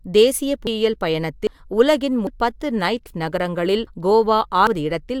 தேசிய புவியியல் பயணத்தில் உலகின் முதல் பத்து நைட்லைஃப் நகரங்களில் கோவா ஆறாவது இடத்தில்